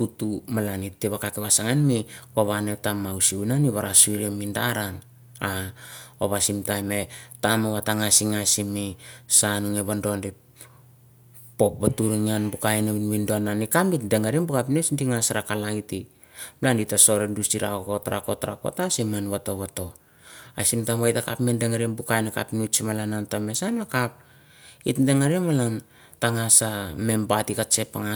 puhtuh malan hita teh waka wasah gan mi wahwa net ha mau shun nan hu gorah meh sureh mi mandarr, ha, wah simitime meh time wah ta gash, singai simi sanh ghe whe doh doh. Popo churrageh buh ah vindoh nah nik cam mit dangareh capnist dih gash kalai teh. Ah gitoh sorh buh surr rakot, rakot, rakot, rakot, simmahn huteh wohtoh, ah simtime wha ta kaph manneh dangareh buh kah kain capnist malanah tah messonah, kaph. Hita dangereh tungasha membah tik check gosh